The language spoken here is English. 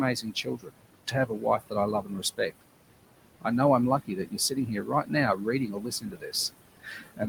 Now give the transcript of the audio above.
amazing children, to have a wife that I love and respect. I know I'm lucky that you're sitting here right now reading or listening to this, and